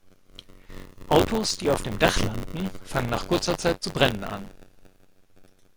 Autos, die auf dem Dach landen, fangen nach kurzer Zeit zu brennen an.